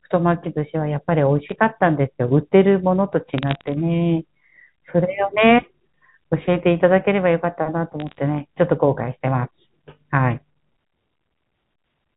太巻き寿司はやっぱり美味しかったんですよ。売ってるものと違ってね。それをね、教えていただければよかったなと思ってね、ちょっと後悔してます。はい。